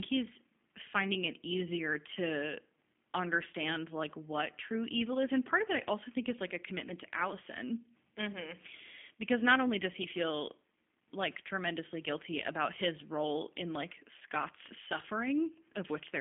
he's finding it easier to understand like what true evil is and part of it i also think is like a commitment to allison mm-hmm. because not only does he feel like tremendously guilty about his role in like scott's suffering of which there